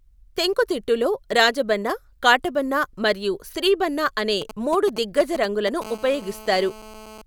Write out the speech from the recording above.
తెంకుతిట్టులో, రాజబన్నా, కాటబన్నా మరియు స్త్రీబన్నా అనే మూడు దిగ్గజ రంగులను ఉపయోగిస్తారు.